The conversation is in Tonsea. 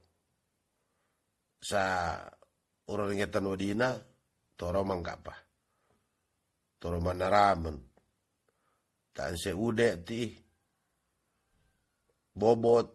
sa uririgaten wadina toro mang kapa toro manda ramen tanse ude tii bobot